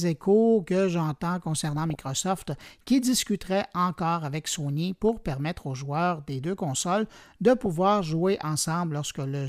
échos que j'entends concernant Microsoft qui discuterait encore avec Sony pour permettre aux joueurs des deux consoles de pouvoir jouer ensemble lorsque le